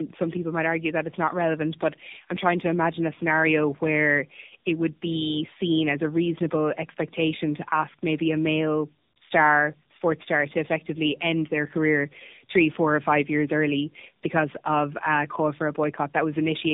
and some people might argue that it's not relevant but i'm trying to imagine a scenario where it would be seen as a reasonable expectation to ask maybe a male star, sports star, to effectively end their career three, four, or five years early because of a uh, call for a boycott that was initiated